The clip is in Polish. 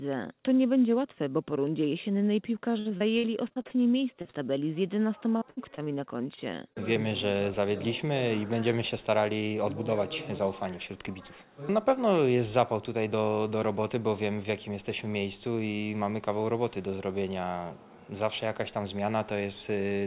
lidze. To nie będzie łatwe, bo po rundzie jesiennej piłkarze zajęli ostatnie miejsce w tabeli z 11 punktami na koncie. Wiemy, że zawiedliśmy i będziemy się starali odbudować zaufanie wśród kibiców. Na pewno jest zapał tutaj do, do roboty, bo wiemy w jakim jesteśmy miejscu i mamy kawał roboty do zrobienia zawsze jakaś tam zmiana to jest y,